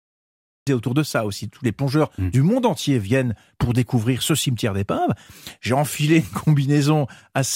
autour de ça aussi. Tous les plongeurs mmh. du monde entier viennent pour découvrir ce cimetière d'épaves. J'ai enfilé une combinaison assez